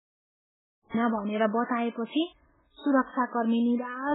छैन भनेर बताएपछि सुरक्षाकर्मी निराश